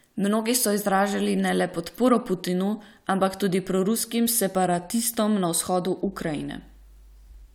Mnogi so izražali ne le podporo Putinu, ampak tudi proruskim separatistom na vzhodu Ukrajine.